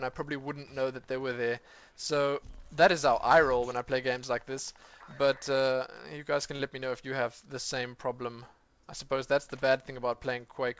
and I probably wouldn't know that they were there. So that is how I roll when I play games like this, but uh, you guys can let me know if you have the same problem. I suppose that's the bad thing about playing Quake,